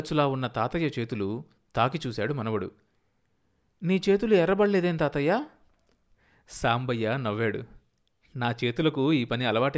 గచ్చులా ఉన్న తాతయ్య చేతులు తాకి చూశాడు మనవడు నీ చేతులు ఎర్రబడలేదేం తాతయ్య సాంబయ్య నవ్వాడు నా చేతులకు ఈ పని అలవాటేగా